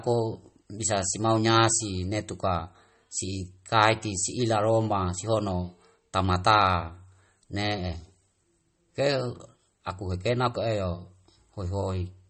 ko bisa simau nyai si ne tuka si kaiti si ila roma si hono tamata ne'e ke aku heke naku eo hoi hoi.